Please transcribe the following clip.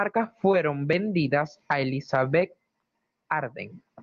marcas fueron vendidas a Elizabeth Arden.